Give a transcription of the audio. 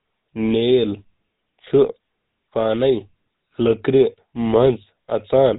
لکڑٕ منٛز